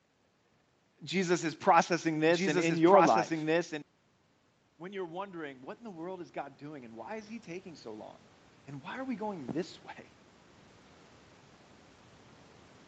Jesus is processing this, and in your life, when you're wondering, what in the world is God doing, and why is he taking so long, and why are we going this way?